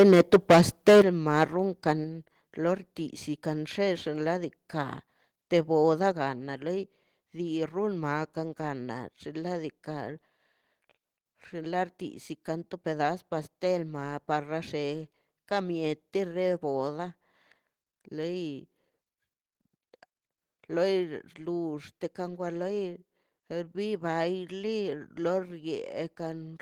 to pastel marron lor tiki kan xexo ladika te boda gana loi dii man rukan kan xinladika xinlatika nox to pedas pastel awa xe ka mieti re te boda loi loi xgu xtekan do loi bibay li lor yeekan